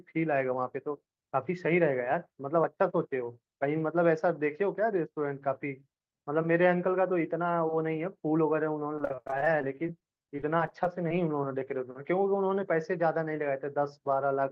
feel आएगा वहां पे तो काफी सही रहेगा यार मतलब अच्छा सोचे हो कहीं मतलब ऐसा देखे हो क्या रेस्टोरेंट काफी मतलब मेरे अंकल का तो इतना वो नहीं है फूल वगैरह उन्होंने लगाया है लेकिन इतना अच्छा से नहीं उन्होंने डेकोरेट क्योंकि उन्होंने पैसे ज्यादा नहीं लगाए थे दस बारह लाख